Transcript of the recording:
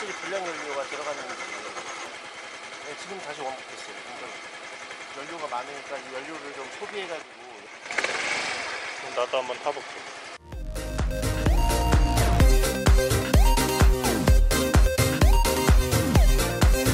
불량 연료가 들어갔는지 네, 지금 다시 원복했어요. 연료가 많으니까 연료를 좀 소비해가지고 나도 한번 타볼게요.